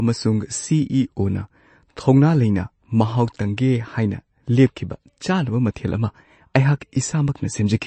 ꯑꯃꯁꯨꯡ C. E. O. ꯅ ꯊꯧꯅꯥ ꯂꯩꯅ ꯃꯍꯥꯎ ꯇꯪꯒꯦ ꯍꯥꯏꯅ ꯂꯦꯞꯈꯤꯕ ꯆꯥꯅꯕ ꯃꯊꯦꯜ ꯑꯃ ꯑꯩꯍꯥꯛ ꯏꯁꯥꯃꯛꯅ ꯁꯦꯝꯖꯈꯤ